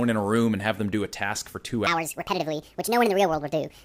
in a room and have them do a task for two hours repetitively, which no one in the real world will do.